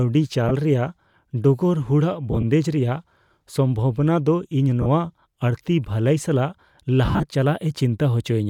ᱠᱟᱹᱣᱰᱤ ᱪᱟᱞ ᱨᱮᱭᱟᱜ ᱰᱚᱜᱚᱨ ᱦᱩᱲᱟᱹᱜ ᱵᱚᱱᱫᱮᱡ ᱨᱮᱭᱟᱜ ᱥᱚᱢᱵᱷᱚᱵᱚᱱᱟ ᱫᱚ ᱤᱧ ᱱᱚᱶᱟ ᱟᱹᱲᱛᱤ ᱵᱷᱟᱹᱞᱟᱹᱭ ᱥᱟᱞᱟᱜ ᱞᱟᱦᱟ ᱪᱟᱞᱟᱜ ᱮ ᱪᱤᱱᱛᱟᱹ ᱦᱚᱪᱚᱧᱟ